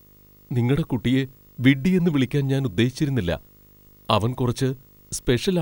നിങ്ങടെ കുട്ടിയെ വിഡ്ഢിയെന്ന് വിളിക്കാൻ ഞാൻ ഉദ്ദേശിച്ചിരുന്നില്ല. അവൻ കുറച്ച് സ്പെഷ്യൽ